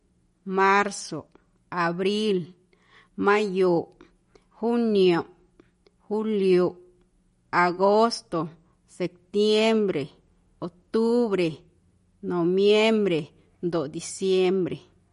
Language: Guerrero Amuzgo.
marzoꞌ, abril, mayoꞌ, juniomꞌ, julioꞌ, agosto, septiembre, octubre, noviembre ndoꞌ diciembre.